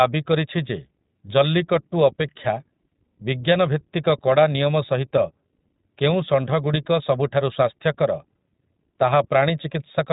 ଦାବି କରିଛି ଯେ ଜଲ୍ଲିକଟ୍ଟୁ ଅପେକ୍ଷା ବିଜ୍ଞାନଭିତ୍ତିକ କଡ଼ା ନିୟମ ସହିତ କେଉଁ ଷଣ୍ଢଗୁଡ଼ିକ ସବୁଠାରୁ ସ୍ୱାସ୍ଥ୍ୟକର ତାହା ପ୍ରାଣୀ ଚିକିତ୍ସକମାନେ